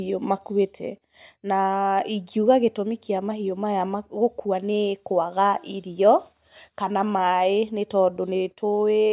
makuĩte. Na ingiuga gĩtũmi kĩa mahiũ maya gũkua nĩ kwaga irio kana maaĩ, nĩ tondĩ nĩ tũwĩ